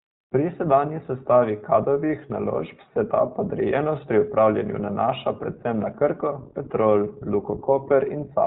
Pri sedanji sestavi Kadovih naložb se ta podrejenost pri upravljanju nanaša predvsem na Krko, Petrol, Luko Koper in